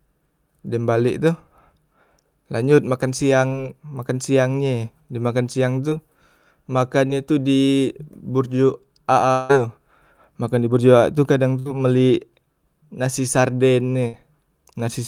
dem balek tu lanjot makan siang, makan siang nye, dem makan siang tu makan nyo tu di borjo aa itu makan di borjo aa tu kadang tu mbeli nasi sarden e, nasi